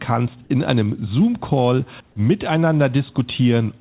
kannst, in einem Zoom-Call miteinander diskutieren